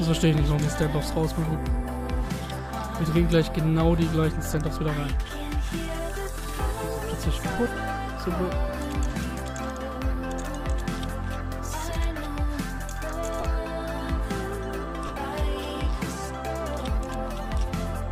Das verstehe ich nicht, warum die Stand-Offs rausmachen. Wir drehen gleich genau die gleichen Stand-Offs wieder rein ist nicht kaputt.